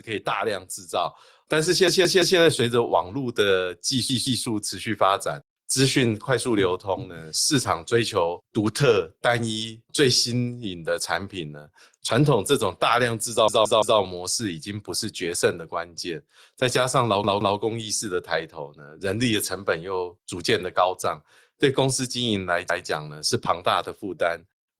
可以大量制造。但是现在随着网络的技术持续发展，资讯快速流通呢，市场追求独特、单一、最新颖的产品呢，传统这种大量制造模式已经不是决胜的关键。再加上劳工意识的抬头呢，人力的成本又逐渐的高涨，对公司经营来讲呢，是庞大的负担。